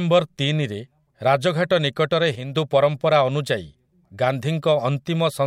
ତିନି ରେ ରାଜ ଘାଟ ନିକଟରେ ହିନ୍ଦୁ ପରମ୍ପରା ଅନୁଯାୟୀ ଗାନ୍ଧୀଙ୍କ ଅନ୍ତିମ